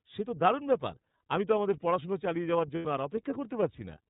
সে তো দারুণ ব্যাপার! আমি তো আমাদের পড়াশোনা চালিয়ে যাওয়ার জন্য আর অপেক্ষা করতে পারছি না।